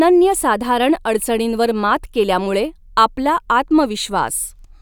अनन्यसाधारण अडचणींवर मात केल्यामुळे आपला आत्मविश्वास